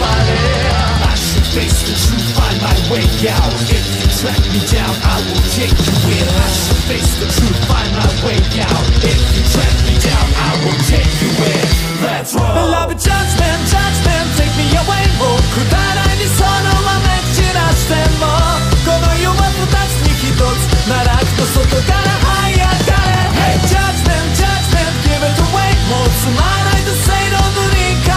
way out If you track me down, I will take you in I shall face